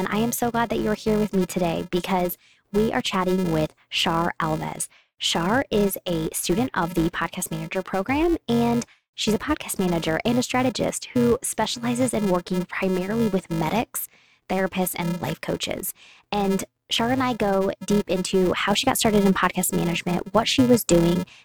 I am so glad that you're here with me today because we are chatting with Char Alves. Char is a student of the Podcast Manager program, and she's a podcast manager and a strategist who specializes in working primarily with medics, therapists, and life coaches. And Char and I go deep into how she got started in podcast management, what she was doing